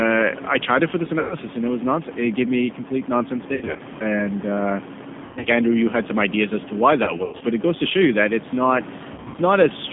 uh, I tried it for this analysis, and it was nonsense. It gave me complete nonsense data, and uh, I think Andrew, you had some ideas as to why that was. But it goes to show you that it's not it's not as